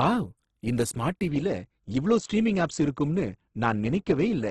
Wow! இந்த smart டிவில இவ்ளோ ஸ்ட்ரீமிங் ஆப்ஸ் இருக்கும்னு நான் நினைக்கவே இல்ல!